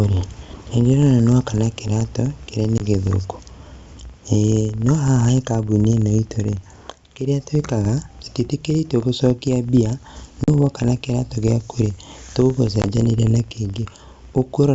Nĩndĩrona nĩwoka na kĩratũ, kĩrĩa nĩ gĩthũku. Ĩĩ, no haha harĩ kambuni ĩno itũ-rĩ, kĩrĩa twĩkaga, tũtiĩtĩkĩrĩtio gũcokia mbia, no woka na kĩratũ gĩaku-rĩ, tũgũgũcenjanĩria na kĩngĩ, ũkũrora